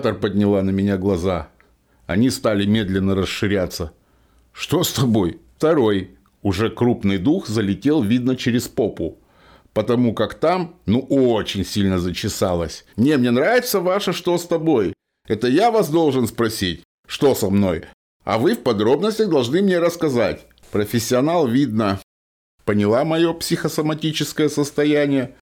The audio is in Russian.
подняла на меня глаза. Они стали медленно расширяться. Что с тобой? Второй, уже крупный дух, залетел, видно, через попу. Потому как там, ну, очень сильно зачесалось. Не, мне нравится ваше «что с тобой». Это я вас должен спросить, что со мной, а вы в подробностях должны мне рассказать. Профессионал видно. Поняла мое психосоматическое состояние?